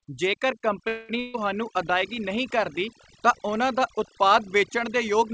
ਜੇਕਰ ਕੰਪਨੀ ਤੁਹਾਨੂੰ ਅਦਾਇਗੀ ਨਹੀਂ ਕਰਦੀ, ਤਾਂ ਉਨ੍ਹਾਂ ਦਾ ਉਤਪਾਦ ਵੇਚਣ ਦੇ ਯੋਗ